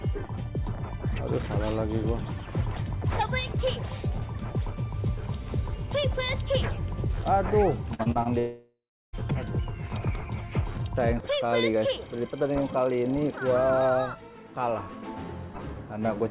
aduh salah lagi gua aduh menang sayang sekali guys di pertandingan kali ini gua kalah karena gua